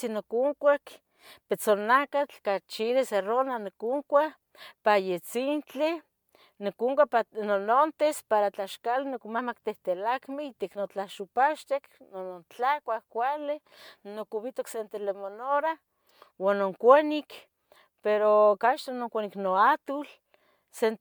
noconcuac petzonacatl ca chile serrunoh. niconcuah, pa yetzintle, niconcua. nonontes para tlaxcale nicomana tehtelacmic. nutlaxupaxtic, nonuntlacua cuali Nocuvintoc se in telemolorah uan uncuanic. pero oc axtoh oncunic nuatul, se